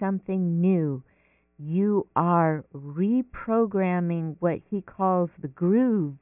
something new, you are reprogramming what he calls the grooves